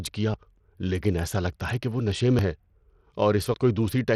کیا لیکن ایسا لگتا ہے کہ وہ نشے میں ہے اور اس وقت کوئی دوسری